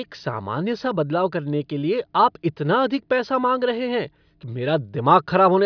एक सामान्य सा बदलाव करने के लिए आप इतना अधिक पैसा मांग रहे हैं कि मेरा दिमाग खराब होने